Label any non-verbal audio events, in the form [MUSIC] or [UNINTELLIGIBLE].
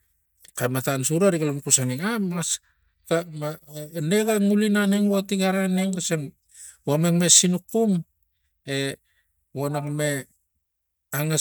xematan sura rik xalapang xus aneng [UNINTELLIGIBLE] nexe ngulina aneng vo tigiri aneng xisang vo mek me sinuk xum e nonak me